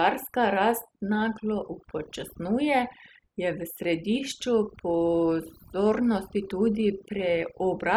rast naglo upočasnjuje, je v središču pozornosti tudi preobrat